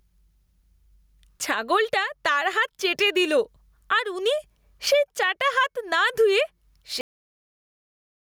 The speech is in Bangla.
ছাগলটা তাঁর হাত চেটে দিল আর উনি সেই চাটা হাত না ধুয়ে সেই